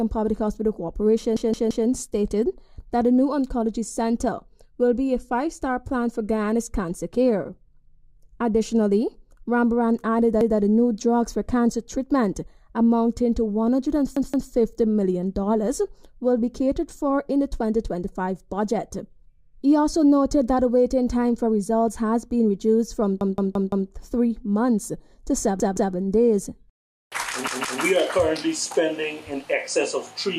Public Hospital Corporation, stated that the new oncology center will be a five-star plan for Guyana's cancer care. Additionally, Rambaran added that the new drugs for cancer treatment amounting to $150 million will be catered for in the 2025 budget. He also noted that the waiting time for results has been reduced from three months to seven days. We are currently spending in excess of